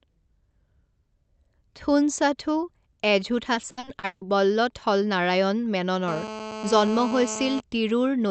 থুনচাথু এঝুথাচান আৰু বল্লথল নাৰায়ণ মেননৰ জন্ম হৈছিল তিৰুৰ